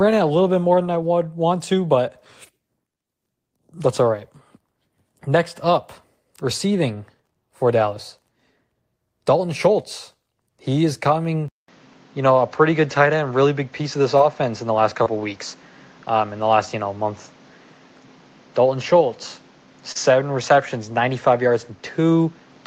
ran it a little bit more than I would want to, but that's all right. Next up, receiving for Dallas, Dalton Schultz. He is coming, you know, a pretty good tight end, really big piece of this offense in the last couple weeks, um, in the last, you know, month. Dalton Schultz, seven receptions, 95 yards, and two